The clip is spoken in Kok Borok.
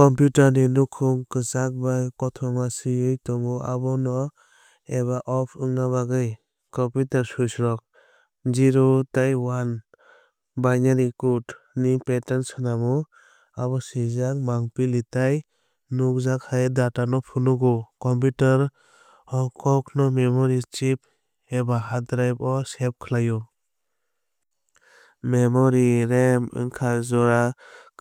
computer ni nokhong kwchak bai koktwma swngwi tongo abo on eba off wngna bagwui. O switch rok 0s tei 1s binary code ni pattern swnam o abo swijak mangpili tei nukjak hai data no phunukgo. Computer oh kok no memory chips eba hard drive o save khaio. Memory RAM wngkha jora